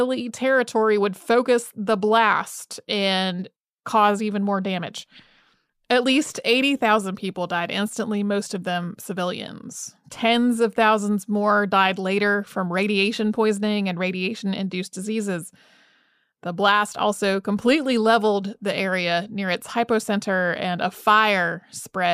territory would focus the blast and cause even more damage. At least 80,000 people died instantly, most of them civilians. Tens of thousands more died later from radiation poisoning and radiation induced diseases. The blast also completely leveled the area near its hypocenter, and a fire spread